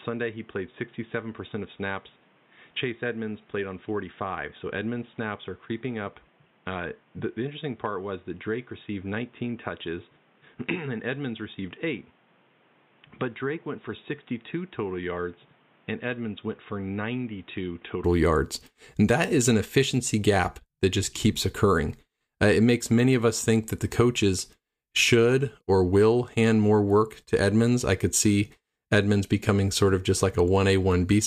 Sunday, he played 67% of snaps Chase Edmonds played on 45. So Edmonds' snaps are creeping up. Uh, the, the interesting part was that Drake received 19 touches and Edmonds received eight. But Drake went for 62 total yards and Edmonds went for 92 total yards. And that is an efficiency gap that just keeps occurring. Uh, it makes many of us think that the coaches should or will hand more work to Edmonds. I could see Edmonds becoming sort of just like a 1A, 1B